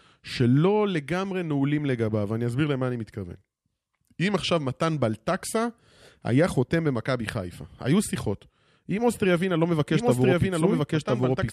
שלא לגמרי נעולים לגביו, אני אסביר למה אני מתכוון. אם עכשיו מתן בלטקסה היה חותם במכבי חיפה, היו שיחות. אם אוסטריה ווינה לא מבקשת עבורו פיצוי, מתן בלטקסה